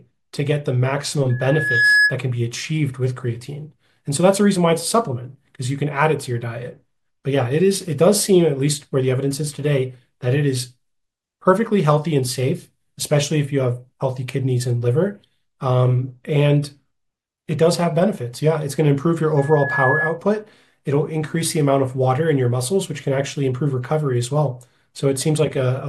to get the maximum benefits that can be achieved with creatine. And so that's the reason why it's a supplement, because you can add it to your diet. But yeah, it is, it does seem, at least where the evidence is today, that it is perfectly healthy and safe, especially if you have healthy kidneys and liver. Um, and it does have benefits. Yeah, it's going to improve your overall power output. It'll increase the amount of water in your muscles, which can actually improve recovery as well. So it seems like a, a